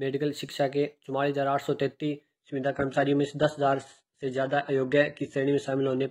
medical शिक्षा के चौवालीस हज़ार आठ सौ तैतीस संविदा कर्मचारियों में से दस हज़ार से ज़्यादा अयोग्य की श्रेणी में शामिल होने